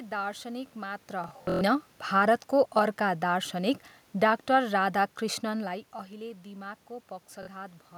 दार्शनिक मात्र होइन भारतको अर्का दार्शनिक डाक्टर राधकृष्णन्‌लाई अहिले दिमागको पक्षघात